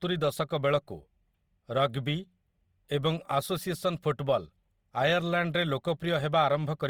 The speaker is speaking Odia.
ଦଶକ ବେଳକୁ, ରଗ୍‌ବି ଏବଂ ଆସୋସିଏସନ୍ ଫୁଟ୍‌ବଲ୍‌ ଆୟର୍ଲ‍୍ୟାଣ୍ଡରେ ଲୋକପ୍ରିୟ ହେବା ଆରମ୍ଭ